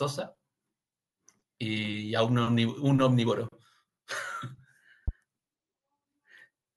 lactosa y a un, omni- un omnívoro.